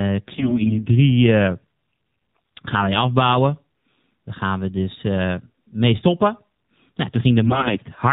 QE3 gaan wij afbouwen. Daar gaan we dus eh, mee stoppen. Nou, toen ging de markt hard